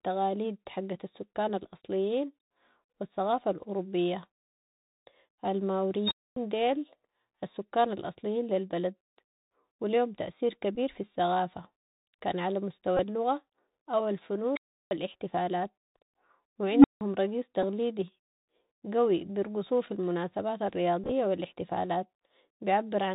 التقاليد حقت السكان الاصليين و الثقافة ال اوروبية، الماوريين ديل السكان ال اصليين للبلد و ليهم ت اثير كبير في الثقافة كان علي مستوي اللغة او الفنون الاحتفالات و عندهم رقيص تقليدي قوي برقصوهو في المناسبات الرياضية و الاحتفالات بعبر عن